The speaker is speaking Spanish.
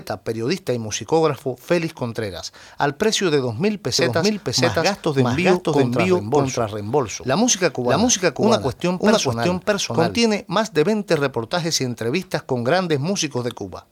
periodista y musicógrafo Félix Contreras, al precio de 2.000 pesetas más gastos de envío contra reembolso. La música cubana, una cuestión personal, contiene más de 20 reportajes y entrevistas con grandes músicos de Cuba.